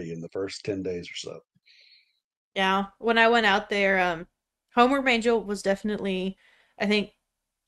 in the first ten days or so. Yeah, when I went out there, um, Homeroom Angel was definitely, I think,